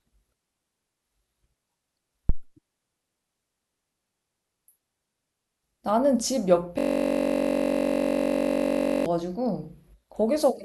나는 집 옆에 있어가지고 거기서